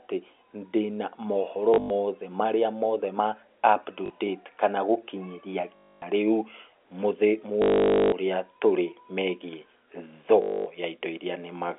atĩ, ndĩna mohoro marĩa mothe, up to date, kana gũkĩnyĩthia rĩu, mũthĩ ũrĩa tũrĩ megiĩ thoko ya indo iria nĩmaga.